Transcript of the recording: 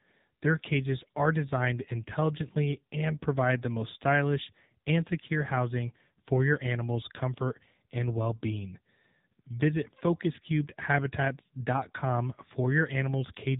Their cages are designed intelligently and provide the most stylish and secure housing for your animals' comfort and well being. Visit FocusCubedHabitats.com for your animals' caging